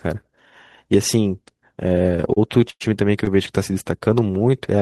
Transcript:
cara. E assim, é, outro time também que eu vejo que tá se destacando muito é a